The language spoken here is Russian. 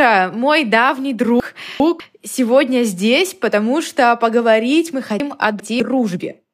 мой давний друг, сегодня здесь, потому что поговорить мы хотим о дружбе.